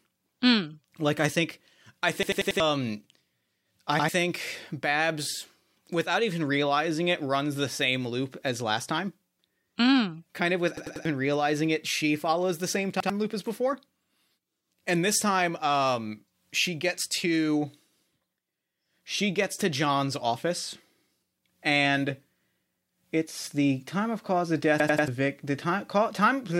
Mm. Like I think I think um I think Babs without even realizing it runs the same loop as last time. Mm. Kind of without even realizing it, she follows the same time loop as before. And this time um she gets to she gets to John's office and it's the time of cause of death of the victim. The time call, time blah,